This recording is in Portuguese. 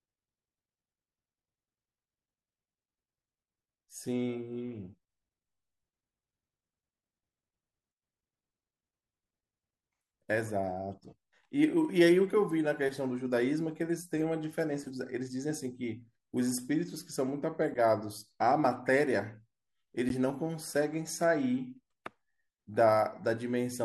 sim, exato. E, o- e aí o que eu vi na questão do judaísmo é que eles têm uma diferença. Eles eles dizem assim que os espíritos que são muito apegados à matéria, eles não conseguem sair. da, da dimensão